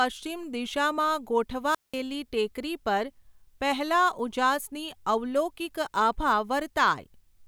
પશ્ચિમ દિશામાં ગોઠવાયેલી ટેકરી પર, પહેલાં ઉજાસની અલૌકિક આભા વરતાય.